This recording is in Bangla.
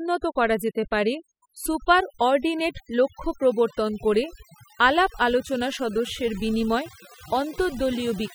উন্নত করা যেতে পারে সুপার অর্ডিনেট লক্ষ্য প্রবর্তন করে আলাপ আলোচনা সদস্যের বিনিময় অন্তঃদলীয়